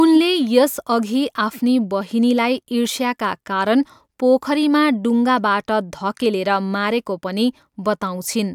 उनले यसअघि आफ्नी बहिनीलाई ईर्ष्याका कारण पोखरीमा डुङ्गाबाट धकेलेर मारेको पनि बताउँछिन्।